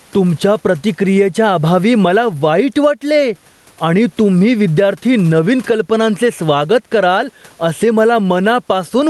तुमच्या प्रतिक्रियेच्या अभावी मला वाईट वाटले आणि तुम्ही विद्यार्थी नवीन कल्पनांचे स्वागत कराल असे मला मनापासून